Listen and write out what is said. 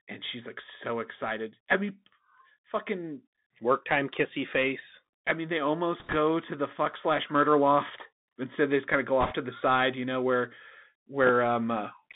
and she's like so excited. I mean, fucking work time kissy face. I mean, they almost go to the fuck slash murder loft. Instead, they just kind of go off to the side, you know, where where um uh,